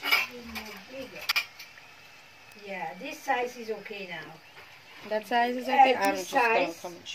should be more bigger. Yeah, this size is okay now. That size is uh, okay? Uh, I'm just going to come and